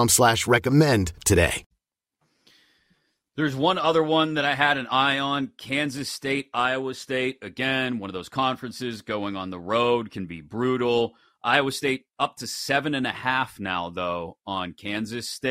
slash recommend today. There's one other one that I had an eye on, Kansas State, Iowa State. Again, one of those conferences going on the road can be brutal. Iowa State up to seven and a half now, though, on Kansas